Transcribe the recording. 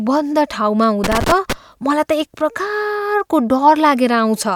बन्द ठाउँमा हुँदा त मलाई त एकप्रकारको डर लागेर आउँछ।